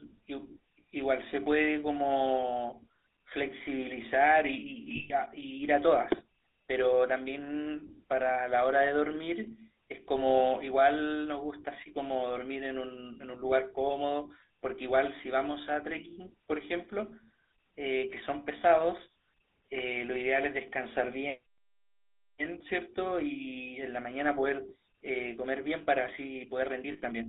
i- igual se puede como flexibilizar y, y- a- y ir a todas, pero también para la hora de dormir es como igual nos gusta así como dormir en un, en un lugar cómodo, porque igual si vamos a trekking, por ejemplo, eh, que son pesados, eh, lo ideal es descansar bien bien, ¿cierto? Y en la mañana poder eh, comer bien para así poder rendir también.